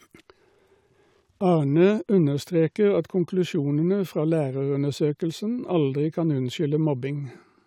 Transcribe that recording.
Arnø understreker at konklusjonene fra lærerundersøkelsen aldri kan unnskylde mobbing.